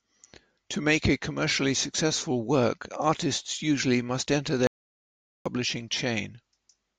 To make a commercially successful work, artists usually must enter their publishing chain.